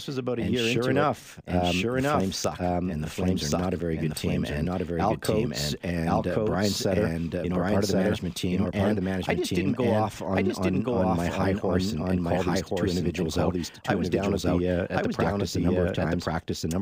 was about a year into it. And sure enough, um, the Flames suck, and the Flames are not a very good team. And Al Coates and uh, Brian Sutter, you know, are part of the management team. And I just didn't go off on on on my high horse and, and call these two individuals out. I was down at the uh, at the practice a number